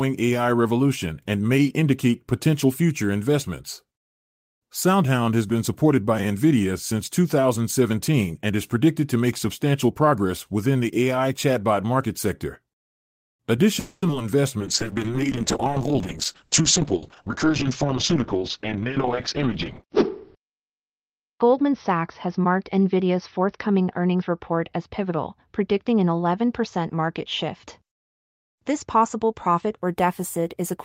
AI revolution and may indicate potential future investments. SoundHound has been supported by Nvidia since 2017 and is predicted to make substantial progress within the AI chatbot market sector. Additional investments have been made into ARM Holdings, TuSimple, Recursion Pharmaceuticals, and NanoX Imaging. Goldman Sachs has marked Nvidia's forthcoming earnings report as pivotal, predicting an 11% market shift. This possible profit or deficit is